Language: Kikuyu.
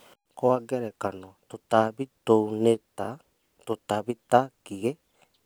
Kwa ngerekano tũtambi tũu ni ta , tũtambi ta ngigĩ,